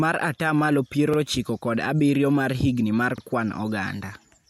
mar ataa malo piero ochiko kod abieio mar higni mar kwan oganda.